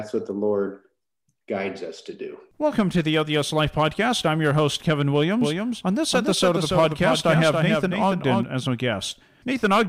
what the Lord guides us to do. Welcome to the LDS Life Podcast. I'm your host, Kevin Williams. On this episode of the podcast, I have Nathan Ogden as my guest. Nathan Ogden